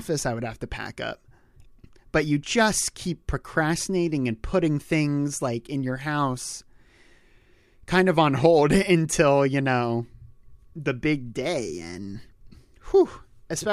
office I would have to pack up. But you just keep procrastinating and putting things, like, in your house kind of on hold until, you know, the big day. And, whew,